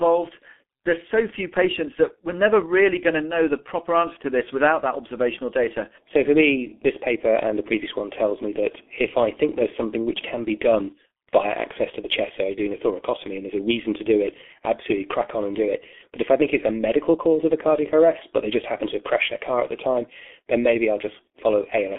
involved. There's so few patients that we're never really going to know the proper answer to this without that observational data. So for me, this paper and the previous one tells me that if I think there's something which can be done via access to the chest. So doing a thoracotomy and there's a reason to do it, absolutely crack on and do it. But if I think it's a medical cause of the cardiac arrest, but they just happen to have crashed their car at the time, then maybe I'll just follow ALS